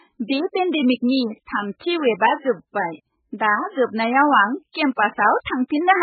बे पेन्डेमिकनि थामथि वेबआ जोबबाय। दा जोबनायाव आं केम्पासाव थांफिननो